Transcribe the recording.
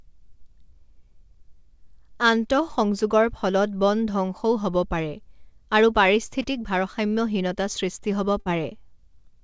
আন্তঃসংযোগৰ ফলত বন ধ্বংসও হ'ব পাৰে আৰু পাৰিস্থিতিক ভাৰসাম্যহীনতা সৃষ্টি হ'ব পাৰে।